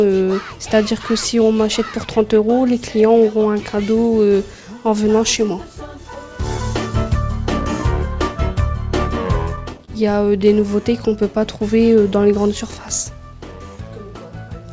C'est-à-dire que si on m'achète pour 30 euros, les clients auront un cadeau en venant chez moi. Il y a des nouveautés qu'on ne peut pas trouver dans les grandes surfaces,